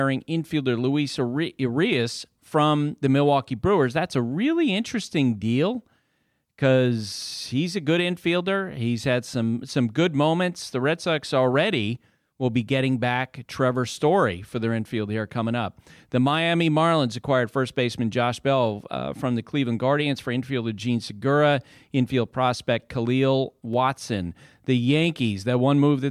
infielder Luis Urías from the Milwaukee Brewers. That's a really interesting deal because he's a good infielder. He's had some some good moments. The Red Sox already will be getting back Trevor Story for their infield here coming up. The Miami Marlins acquired first baseman Josh Bell uh, from the Cleveland Guardians for infielder Jean Segura, infield prospect Kahlil Watson. The Yankees, that one move that